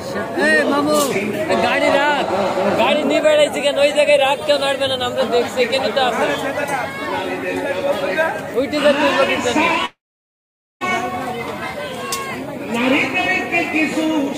মামু গাড়ি রাখ গাড়ি নিয়ে বেড়াইছি কেন ওই জায়গায় রাখ কেউ নাড়বে না আমরা দেখছি এখানে তো আছে ওইটি আল্লাহ